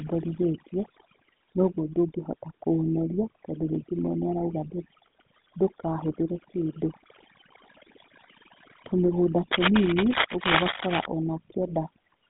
ũkomborithĩtio koguo ndũngĩhota kũũnoria tondũ mwene nĩarauga ndũkahũthĩre kĩndũ, tũmĩgũnda tũnini ũguo ũgakora ona ũkĩenda